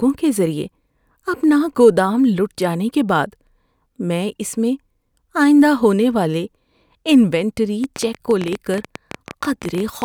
کے ذریعے اپنا گودام لُٹ جانے کے بعد میں اس میں آئندہ ہونے والے انوینٹری چیک کو لے کر قدرے